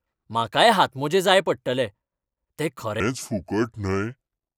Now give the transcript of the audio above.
म्हाकाय हातमोजे जाय पडटले. ते खरेंच फुकट न्हय?